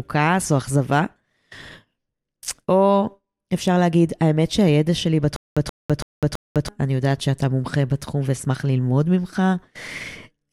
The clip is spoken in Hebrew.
כעס או אכזבה. או אפשר להגיד, האמת שהידע שלי בתחום אני יודעת שאתה מומחה בתחום ואשמח ללמוד ממך.